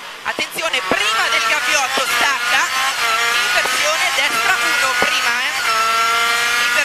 attenzione prima del gabbiotto stacca inversione destra 1 prima eh?